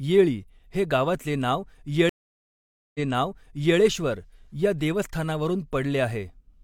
येळी हे गावाचे नाव येळेश्व़र या देवस्थानावरून पडले आहे.